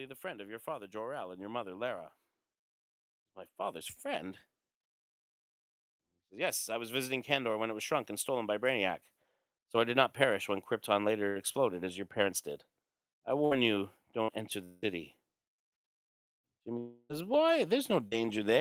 the friend of your father, Jor-El, and your mother, Lara. My father's friend? He says, Yes, I was visiting Kandor when it was shrunk and stolen by Brainiac, so I did not perish when Krypton later exploded, as your parents did. I warn you don't enter the city. Jimmy says, Why? There's no danger